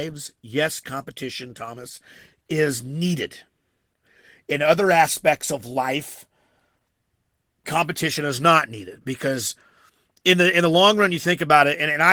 Yes, competition, Thomas, is needed. In other aspects of life, competition is not needed because in the in the long run you think about it and, and I,